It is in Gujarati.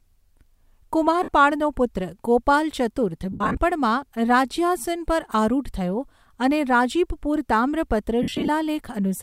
કુમારપાળનો પુત્ર ગોપાલ ચતુર્થ બાળપણમાં રાજ્યાસન પર આરુઢ થયો અને રાજીબપુર તામ્રપત્ર શિલાલેખ અનુસાર,